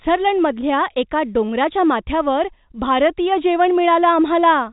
स्वित्झर्लंडमधल्या एका डोंगराच्या माथ्यावर भारतीय जेवण मिळालं आम्हाला!